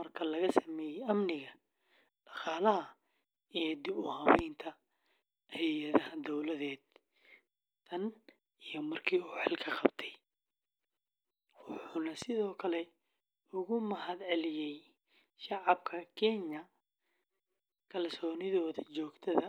laga sameeyey amniga, dhaqaalaha, iyo dib-u-habaynta hay’adaha dowladeed tan iyo markii uu xilka qabtay, wuxuuna sidoo kale uga mahadceliyey shacabka Kenya kalsoonidooda joogtada